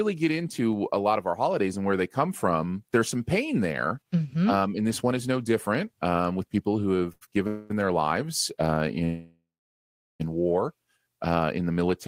really get into a lot of our holidays and where they come from, there's some pain there. Mm-hmm. Um, and this one is no different um, with people who have given their lives uh, in war, uh, in the military.